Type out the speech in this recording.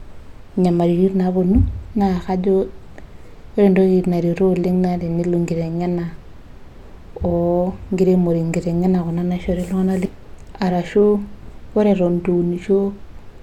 enyamaliritin naaponu, naa kajo ore entoki naretu oleng naa tenelo enkitengena onkiremore, nkitengena naishori iltungana le arashu ore eitu eunisho,